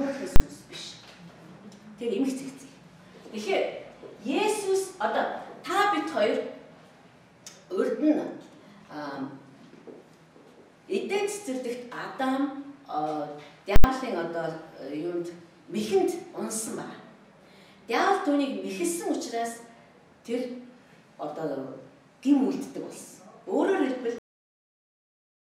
сүнс биш. Тэр эмх цэгцэг. Тэгэхээр Есүс одоо та бид хоёр урд нь эдэн цэцэрлэгт Адам Диавлын одоо э, юунд мэхэнд унсан байна. Диавол түүнийг мэхэлсэн учраас тэр одоо гим үлддэг болсон. Өөрөөр хэлбэл